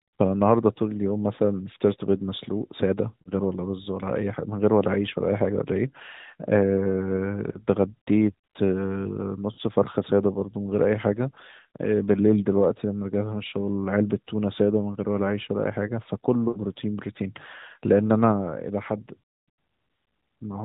فانا النهارده طول اليوم مثلا فطرت بيض مسلوق ساده غير ولا رز ولا اي حاجه من غير ولا عيش ولا اي حاجه ولا ايه آه، اتغديت آه، نص فرخه ساده برضو من غير اي حاجه آه، بالليل دلوقتي لما رجعت من الشغل علبه تونه ساده من غير ولا عيش ولا اي حاجه فكله بروتين بروتين لان انا الى حد ما